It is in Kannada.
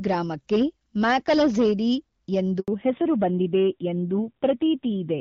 ಗ್ರಾಮಕ್ಕೆ ಮ್ಯಾಕಲಝೇರಿ ಎಂದು ಹೆಸರು ಬಂದಿದೆ ಎಂದು ಪ್ರತೀತಿ ಇದೆ.